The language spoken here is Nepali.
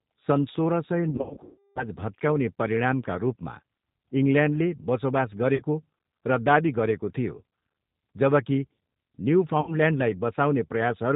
सन् सोह्र सय नौको जहाज भत्काउने परिणामका रूपमा इङ्ल्यान्डले बसोबास गरेको र दावी गरेको थियो, जबकि न्युफाउन्डल्यान्डलाई बसाउने प्रयासहरू